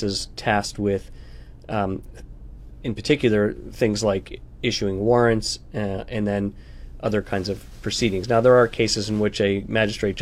tasked with, um, in particular, things like issuing warrants uh, and then other kinds of proceedings. Now, there are cases in which a magistrate